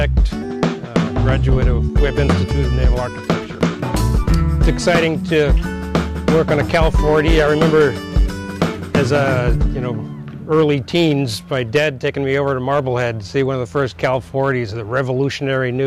uh, graduate of Webb Institute of Naval Architecture. It's exciting to work on a Cal 40. I remember as a, you know, early teens, my dad taking me over to Marblehead to see one of the first Cal 40s, the revolutionary